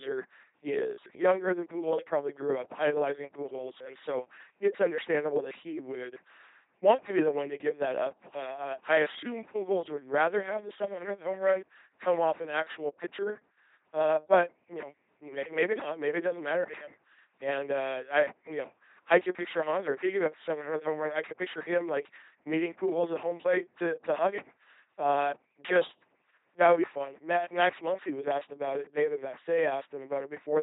Hanser is younger than Pujols, probably grew up idolizing Pujols, and so it's understandable that he would want to be the one to give that up. Uh, I, I, assume Pujols would rather have the 700th home run come off an actual pitcher, uh, but you know, may, maybe not. Maybe it doesn't matter to him. And uh, I, you know, I could picture Hanser if he gave up the 700th home run. I could picture him like meeting Pujols at home plate to to hug him. Uh, just that would be fun. Ma- Max Muncy was asked about it. David Vassegh asked him about it before